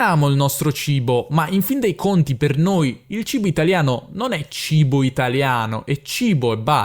il nostro cibo, ma in fin dei conti per noi il cibo italiano non è cibo italiano, è cibo e